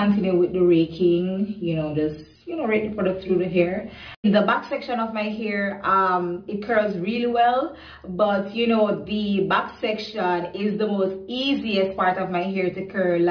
continue with the raking, you know, just, you know, rake the product through the hair. In the back section of my hair, um, it curls really well, but you know, the back section is the most easiest part of my hair to curl.